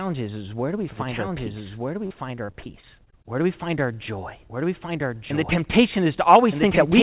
But the challenge is, is where do we find our peace? Where do we find our joy? And the temptation is to always think that we